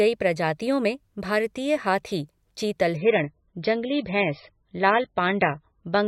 गई प्रजातियों में भारतीय हाथी, चीतल हिरण, जंगली भैंस, लाल पांडा,